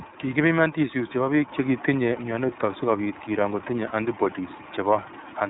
Kikipiman tissues chebo biik chekitinye mionitok sikobit kiro ngotinye antibodies chebo